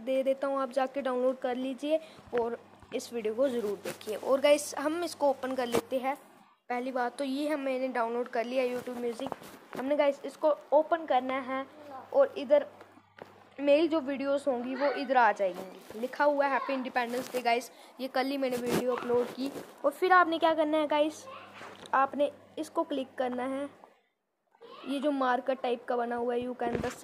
दे देता हूँ आप जाके डाउनलोड कर लीजिए और इस वीडियो को ज़रूर देखिए और गाइस हम इसको ओपन कर लेते हैं पहली बात तो ये हम मैंने डाउनलोड कर लिया यूट्यूब म्यूज़िक हमने गाइस इसको ओपन करना है और इधर मेरी जो वीडियोस होंगी वो इधर आ जाएंगी लिखा हुआ है हैप्पी इंडिपेंडेंस डे गाइस ये कल ही मैंने वीडियो अपलोड की और फिर आपने क्या करना है गाइस आपने इसको क्लिक करना है ये जो मार्कर टाइप का बना हुआ है यू कैन द